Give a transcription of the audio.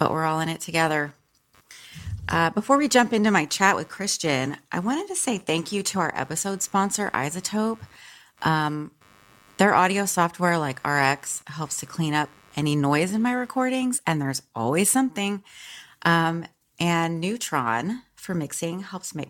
but we're all in it together. Uh, before we jump into my chat with Christian, I wanted to say thank you to our episode sponsor, iZotope. Um, their audio software, like RX, helps to clean up any noise in my recordings, and there's always something. Um, and Neutron for mixing helps make